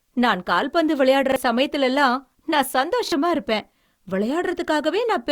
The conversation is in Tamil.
நான் கால்பந்து விளையாடுற சமயத்தில எல்லாம் நான் சந்தோசமா இருப்பேன். விளையாடுறதுக்காகவே நான்